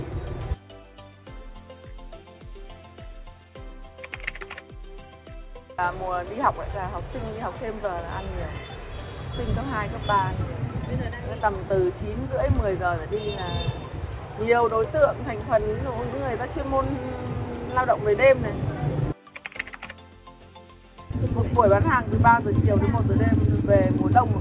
à, mùa đi học lại là học sinh đi học thêm giờ là ăn nhiều sinh cấp 2, cấp 3 nhiều tầm từ 9 rưỡi 10 giờ trở đi là nhiều đối tượng thành phần ví dụ những người ta chuyên môn lao động về đêm này một buổi bán hàng từ 3 giờ chiều đến 1 giờ đêm về mùa đông